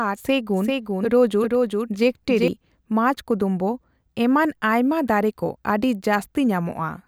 ᱠᱟᱴᱷ, ᱥᱮᱜᱩᱱ, ᱨᱚᱡᱩᱰ, ᱡᱮᱠᱴᱤᱨᱤ, ᱢᱟᱡᱠᱫᱩᱢᱵᱩ ᱮᱢᱟᱱ ᱟᱭᱢᱟ ᱫᱟᱨᱮ ᱠᱩ ᱟᱹᱰᱤ ᱡᱟᱹᱥᱛᱤ ᱧᱟᱢᱚᱜᱼᱟ ᱾